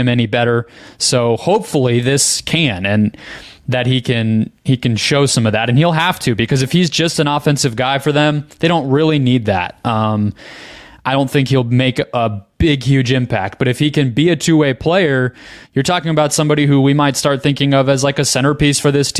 any better. So hopefully this can and that he can he can show some of that and he'll have to because if he's just an offensive guy for them, they don't really need that. Um, I don't think he'll make a big huge impact, but if he can be a two-way player, you're talking about somebody who we might start thinking of as like a centerpiece for this